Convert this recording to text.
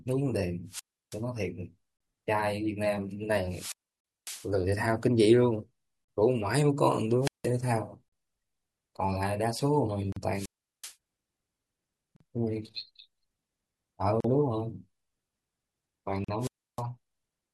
mấy vấn đề nói thiệt trai Việt Nam này lười thể thao kinh dị luôn rủ mãi mới có một đứa thể thao còn lại đa số mình toàn Ui, ờ đúng rồi toàn đóng con